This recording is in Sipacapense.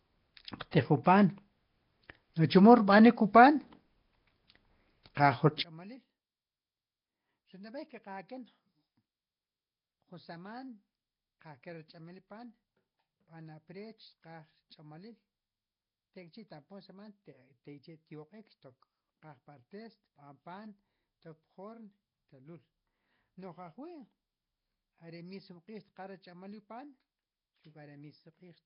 Qtij ju pan nu'chimo rb'anik ju pan kqaj ju rch'amalil ri nab'ey ke'qajaken ju seman kqaj ken re rch'amalil pan kb'an aprech kqaj rch'amalil tek'chi tampon semal tek'chi xyoq'ik xqaj pa'tes xb'an pan tok'pjorn telul noj ajwi are mis ri q'ij xqajre rch'amilil wu pan are mis re q'ij